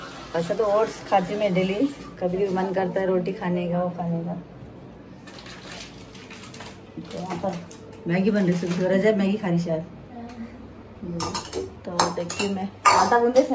वैसे अच्छा, तो ओट्स खाती मैं डेली कभी भी मन करता है रोटी खाने का वो खाने का तो यहाँ पर मैगी बन रही सुबह रजा मैगी खा रही शायद हम्म, तो देखती हूँ मैं आटा गूंदे से